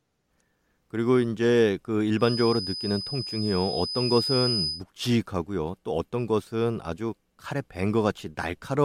그리고 이제 그 일반적으로 느끼는 통증이요. 어떤 것은 묵직하고요. 또 어떤 것은 아주 칼에 뱀것 같이 날카로운